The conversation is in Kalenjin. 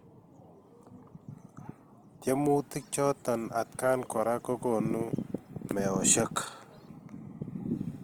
Tiemutik chotok atkan koraa kokonuu meosiek